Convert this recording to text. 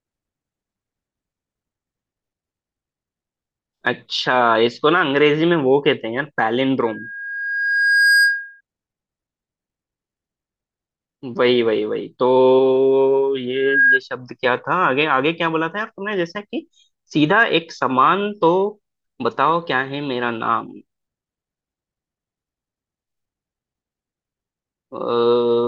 अच्छा इसको ना अंग्रेजी में वो कहते हैं यार पैलिंड्रोम वही वही वही तो ये ये शब्द क्या था आगे आगे क्या बोला था यार तुमने जैसा कि सीधा एक समान तो बताओ क्या है मेरा नाम अ, हम्म